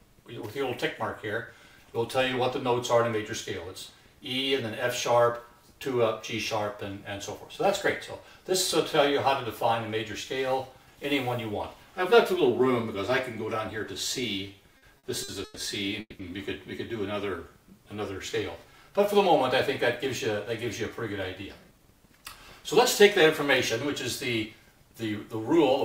with the little tick mark here, it will tell you what the notes are in a major scale. It's E and then F sharp, two up, G sharp, and, and so forth. So that's great. So this will tell you how to define a major scale, any one you want. I've left a little room because I can go down here to C. This is a C, and we could we could do another another scale. But for the moment, I think that gives you that gives you a pretty good idea. So let's take that information, which is the, the, the rule, the